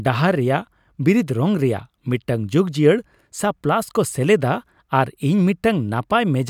ᱰᱟᱦᱟᱨ ᱨᱮᱭᱟᱜ ᱵᱤᱨᱤᱫ ᱨᱚᱝ ᱨᱮᱭᱟᱜ ᱢᱤᱫᱴᱟᱝ ᱡᱩᱜᱽᱡᱤᱭᱟᱹᱲ ᱥᱯᱞᱮᱹᱥ ᱠᱚ ᱥᱮᱞᱮᱫᱟ ᱟᱨ ᱤᱧ ᱢᱤᱫᱴᱟᱝ ᱱᱟᱯᱟᱭ ᱢᱮᱡᱟᱡᱽ